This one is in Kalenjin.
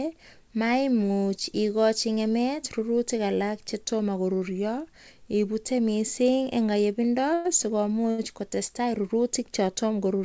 agenge kiputeee sikomuuch